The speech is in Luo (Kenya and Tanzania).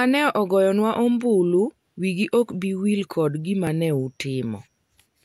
ne ogoyonwa ombulu wigi ok bi wil kod gima ne utimo